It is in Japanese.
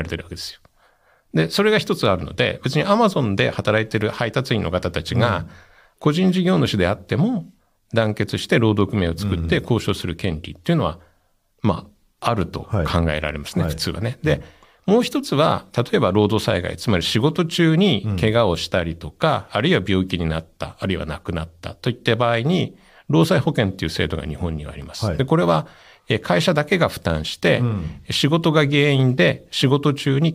れてるわけですよ。はい、で、それが一つあるので、別にアマゾンで働いてる配達員の方たちが、個人事業主であっても、団結して労働組合を作って交渉する権利っていうのは、まあ、あると考えられますね、はい、普通はね。で、もう一つは、例えば労働災害、つまり仕事中に怪我をしたりとか、うん、あるいは病気になった、あるいは亡くなったといった場合に、労災保険っていう制度が日本にはあります。はい、でこれは会社だけが負担して、うん、仕事が原因で仕事中に